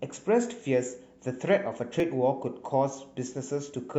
expressed fears the threat of a trade war could cause businesses to